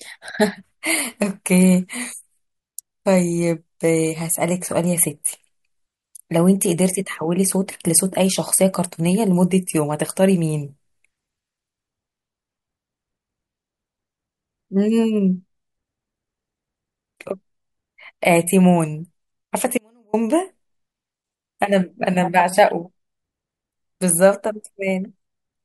اوكي طيب آه، هسألك سؤال يا ستي لو انت قدرتي تحولي صوتك لصوت اي شخصية كرتونية لمدة يوم هتختاري مين؟ امم آه، تيمون عارفة تيمون وبومبا؟ انا انا بعشقه بالظبط انا كمان